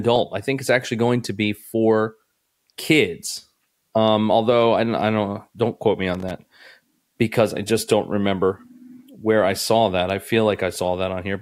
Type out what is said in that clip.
adult. I think it's actually going to be for kids. Um, although I I don't, don't quote me on that because I just don't remember where I saw that. I feel like I saw that on here,